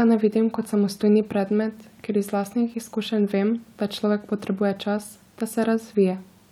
ga ne vidim kot samostojni predmet, ker iz lastnih izkušenj vem, da človek potrebuje čas, da se razvije.